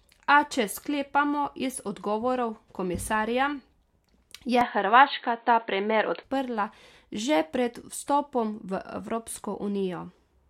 A če sklepamo iz odgovorov komisarja, je Hrvaška ta primer odprla že pred vstopom v Evropsko unijo.